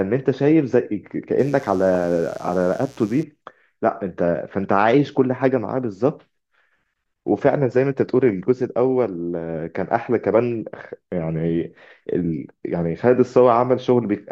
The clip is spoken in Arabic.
فان انت شايف زي ك- كانك على على رقبته دي لا انت فانت عايش كل حاجه معاه بالظبط وفعلا زي ما انت بتقول الجزء الاول آه، كان احلى كمان خ- يعني ال... يعني خالد الصاوي عمل شغل بيك-